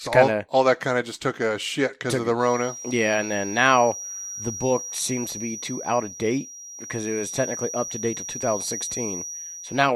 So kinda, all, all that kind of just took a shit because of the Rona. Yeah, and then now the book seems to be too out of date because it was technically up to date till 2016. So now